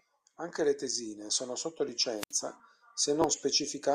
Anche le tesine sono sotto licenza se non specificato